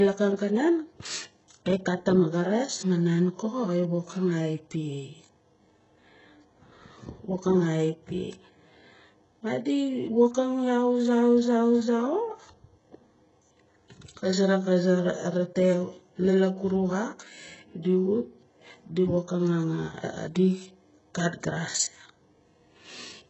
nalak angkanan kayi katim a garas ma man ko ka wokim a ipa. Wokang a ipa madi wokang ya wuza wuza wuza xo ka sarak aza rete nalak uru xak di wut di kat grass